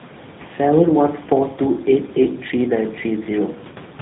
seven one four two eight eight three nine three Zero